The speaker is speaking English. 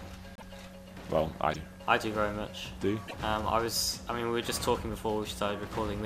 Well, I do. I do very much. Do um, I was, I mean, we were just talking before we started recording